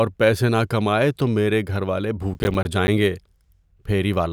اور پیسے نہ کمائے تو میرے گھر والے بھوکے مر جائیں گے۔ (پھیری والا)